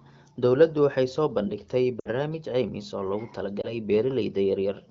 Dawladdu waxay soo bandhigtay barnaamij caymis oo loogu talagalay beeralayda yaryar.